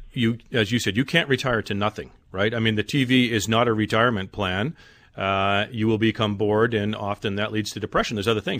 you as you said you can't retire to nothing, right? I mean, the TV is not a retirement plan. Uh, you will become bored, and often that leads to depression. There's other things.